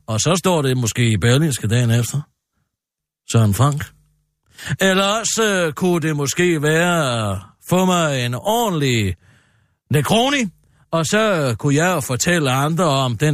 og så står det måske i Berlinske dagen efter. Søren Frank. Eller også øh, kunne det måske være at få mig en ordentlig Negroni, og så kunne jeg fortælle andre om den